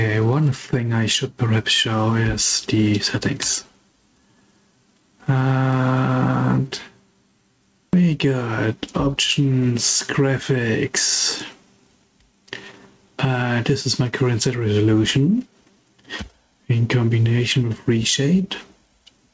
one thing I should perhaps show is the settings. And we got options, graphics. Uh, this is my current set resolution in combination with reshade